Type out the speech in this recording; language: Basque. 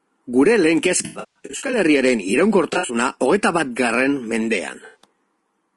Gure lehen kezka da Euskal Herriaren iraunkortasuna hogeita batgarren mendean.